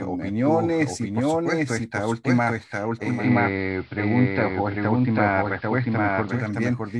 tus opiniones y por supuesto esta última pregunta o esta última respuesta, mejor dicho, también